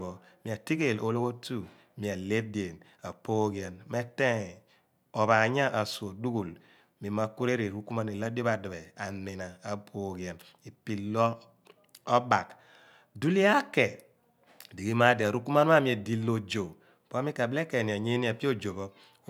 pho bin mi atighel ologhotu, mia le edean, mia pho ghian meteeny ophaany asugh dughul mi ma kukeri rukumun ilo adio pho adiphe amina apoogh ian ipe ilo obak. Dule aake edighi maar di arukumuan pho ami edi ilo ojo mika bele keeny ni anyeene epe ojo pho